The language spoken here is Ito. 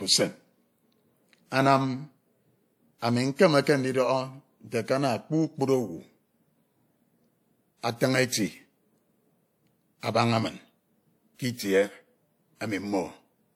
k’usen anam ami nkemeke ndidọhọ nte ke ana kpukpru owu atiñ eti abaña min k’itie emi mmo